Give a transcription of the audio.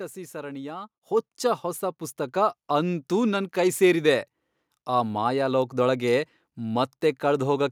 ಸರಣಿಯ ಹೊಚ್ಚ ಹೊಸ ಪುಸ್ತಕ ಅಂತೂ ನನ್ ಕೈ ಸೇರಿದೆ. ಆ ಮಾಯಾಲೋಕ್ದೊಳಗೆ ಮತ್ತೆ ಕಳ್ದ್ಹೋಗಕ್ಕೆ